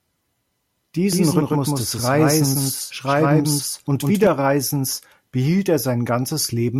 Diesen Rhythmus des Reisens, Schreibens und wieder Reisens behielt er sein ganzes Leben